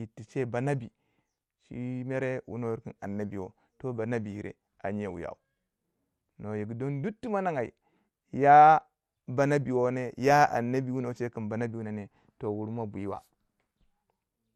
ti che banabi shi mere wu nuwa yir kun annabi wo toh bannabi yire a nyiyau wiya. nuwa yigu don duk tu mo ningai ya banabi wo neh ya annabi wu no chegu kun banabi wuna neh toh wur mo bwi wa.